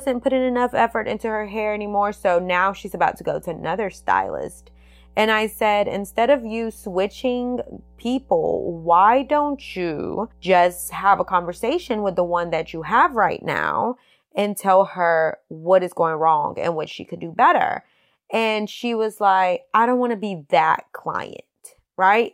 wasn't putting enough effort into her hair anymore. So now she's about to go to another stylist. And I said, instead of you switching people, why don't you just have a conversation with the one that you have right now and tell her what is going wrong and what she could do better. And she was like, I don't want to be that client, right?